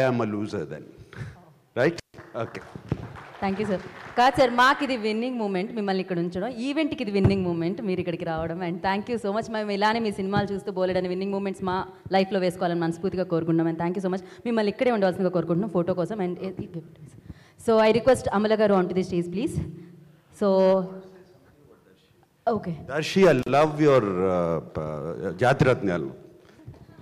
am a loser then right okay thank you sir కాదు sir మాకు ఇది winning moment మిమ్మల్ని ఇక్కడ ఉంచడం ఈవెంట్కి ఇది విన్నింగ్ మూమెంట్ మీరు ఇక్కడికి రావడం and thank you so much మేము ఇలానే మీ సినిమాలు చూస్తూ బోలేడని విన్నింగ్ మూమెంట్స్ మా లైఫ్లో వేసుకోవాలని మనస్ఫూర్తిగా కోరుకుంటున్నాం and thank you so much మిమ్మల్ని ఇక్కడే ఉండవలసిందిగా కోరుకుంటున్నాం ఫోటో కోసం and so I request Amala garu on to the stage please so okay Darshi I love your Jathiratnalu